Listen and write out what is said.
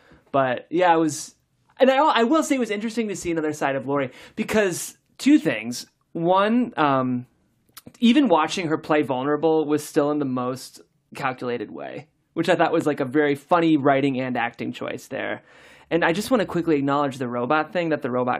but yeah it was and I, I will say it was interesting to see another side of Laurie because two things. One, um, even watching her play vulnerable was still in the most calculated way, which I thought was like a very funny writing and acting choice there. And I just want to quickly acknowledge the robot thing that the robot